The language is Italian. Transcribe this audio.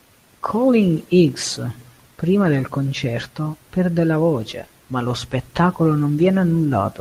Colin Hicks, prima del concerto, perde la voce, ma lo spettacolo non viene annullato.